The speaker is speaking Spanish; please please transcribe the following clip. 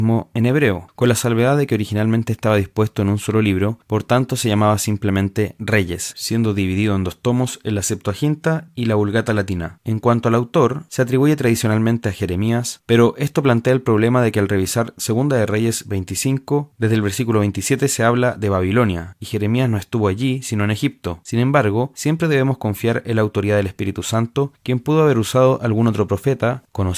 mismo en hebreo, con la salvedad de que originalmente estaba dispuesto en un solo libro, por tanto se llamaba simplemente Reyes, siendo dividido en dos tomos en la Septuaginta y la Vulgata Latina. En cuanto al autor, se atribuye tradicionalmente a Jeremías, pero esto plantea el problema de que al revisar Segunda de Reyes 25, desde el versículo 27 se habla de Babilonia, y Jeremías no está tuvo allí, sino en Egipto. Sin embargo, siempre debemos confiar en la autoridad del Espíritu Santo, quien pudo haber usado algún otro profeta,